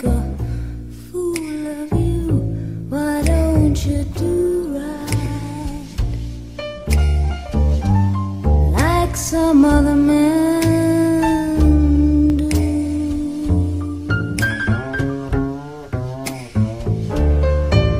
a fool of you. Why don't you do right like some other men?